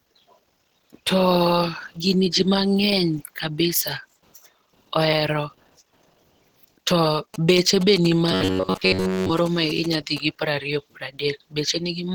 gini ji mangeny kabisa ohero to beche be ni malo ok en gi moro ma inyalo dhi gi piero ariyo piero adek. To beche ni gi